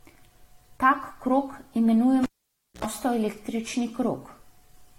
Tak krog imenujemo preprosto električni krog.